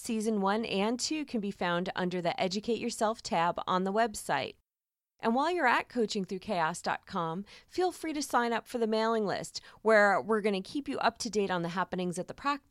Season 1 and 2 can be found under the Educate Yourself tab on the website. And while you're at coachingthroughchaos.com, feel free to sign up for the mailing list where we're going to keep you up to date on the happenings at the practice,